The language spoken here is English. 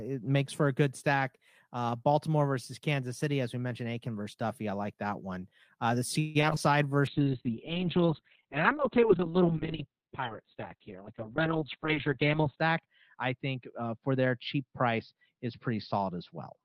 it makes for a good stack. Uh, Baltimore versus Kansas City, as we mentioned, Akin versus Duffy. I like that one. Uh, the Seattle side versus the Angels, and I'm okay with a little mini pirate stack here, like a Reynolds, Frazier, Gamel stack. I think uh, for their cheap price is pretty solid as well.